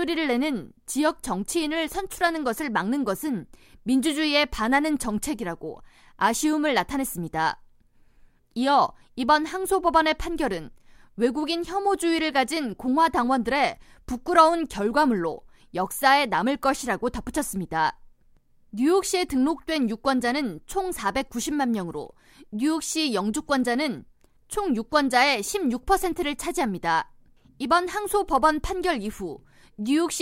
목소리를 내는 지역 정치인을 선출하는 것을 막는 것은 민주주의에 반하는 정책이라고 아쉬움을 나타냈습니다. 이어 이번 항소법원의 판결은 외국인 혐오주의를 가진 공화 당원들의 부끄러운 결과물로 역사에 남을 것이라고 덧붙였습니다. 뉴욕시에 등록된 유권자는 총 490만 명으로 뉴욕시 영주권자는 총 유권자의 16%를 차지합니다. 이번 항소 법원 판결 이후 뉴욕시